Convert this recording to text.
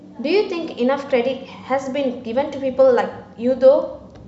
do you think enough credit has been given to people like you though